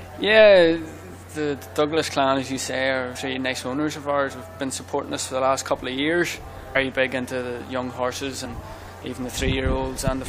Yeah, the Douglas clan, as you say, are three nice owners of ours have been supporting us for the last couple of years. very big into the young horses even the three-year-olds and the